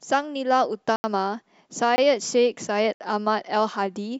Sang Nila Utama Syed Sheikh Syed Ahmad Al Hadi